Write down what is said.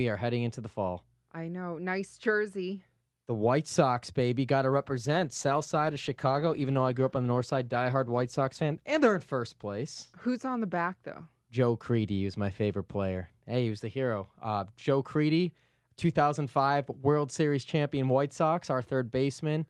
are heading into the fall. I know. Nice jersey. The White Sox, baby, got to represent South Side of Chicago. Even though I grew up on the North Side, diehard White Sox fan, and they're in first place. Who's on the back though? Joe Crede, He's my favorite player. Hey, he was the hero. Uh, Joe Crede 2005 World Series champion White Sox, our third baseman.